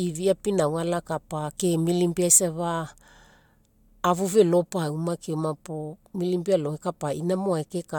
ifia pinauga alakapa ke milne bay ai safa, afu felo pauma keoma puo milne bay alogai kapaina mo gae